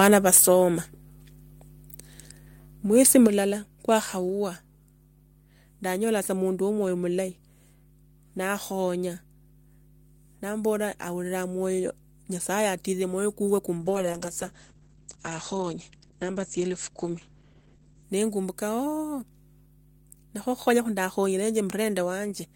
vana va soma. Mwesi mulala, kwa hauwa, ndamyola sa mundu omwe omulayi ,nakhonya nambola awuriraa mwoyo nyasaye atire kwiwe kumborqnga tsa akhonye, namba tsielfu kumi. Nengumbuka oooh nikho okwukhonga